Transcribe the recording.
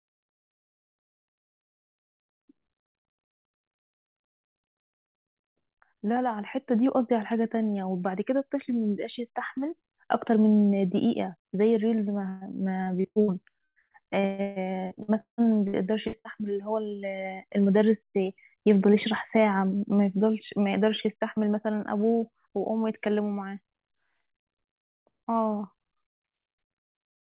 لا لا على الحتة دي وقصدي على حاجة تانية وبعد كده الطفل مبيبقاش يستحمل اكتر من دقيقة زي الريلز ما, ما بيكون آه، مثلا ما بيقدرش يستحمل اللي هو ال- المدرس يفضل يشرح ساعة ما يفضلش ما يقدرش يستحمل مثلا أبوه وأمه يتكلموا معاه اه